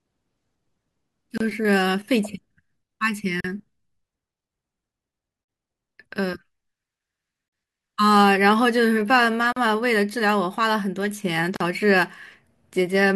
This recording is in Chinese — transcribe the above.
就是费钱花钱，呃啊，然后就是爸爸妈妈为了治疗我花了很多钱，导致姐姐